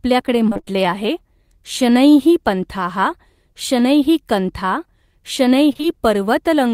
आपल्याकडे म्हटले आहे शनैः पन्थाः शनैः कन्था शनैः पर्वतलंघनम।